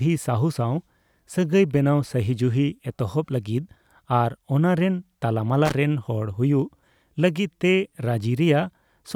ᱥᱟᱦᱩ ᱥᱟᱣ ᱥᱟᱹᱜᱟᱹᱭ ᱵᱮᱱᱟᱣ ᱥᱟᱦᱤᱡᱩᱦᱤ ᱮᱛᱚᱦᱚᱯ ᱞᱟᱹᱜᱤᱛ ᱟᱨ ᱚᱱᱟᱨᱮᱱ ᱛᱟᱞᱟᱢᱟᱞᱟ ᱨᱮᱱ ᱦᱚᱲ ᱦᱩᱭᱩᱠ ᱞᱟᱹᱜᱤᱛ ᱛᱮ ᱨᱟᱹᱡᱤᱠ ᱨᱮᱭᱟᱜ